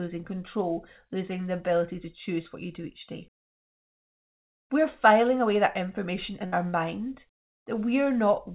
losing control, losing the ability to choose what you do each day. We're filing away that information in our mind that we are not